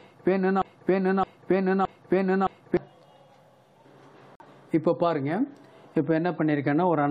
என்ன இப்போ பாருங்கள் இப்போ என்ன பண்ணியிருக்கேன்னா ஒரு